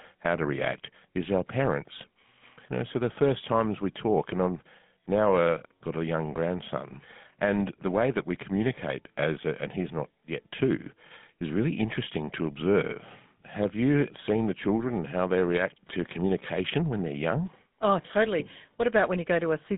how to react is our parents. You know, so the first times we talk, and I'm now uh, got a young grandson, and the way that we communicate as, a, and he's not yet two, is really interesting to observe. Have you seen the children and how they react to communication when they're young? Oh, totally. What about when you go to a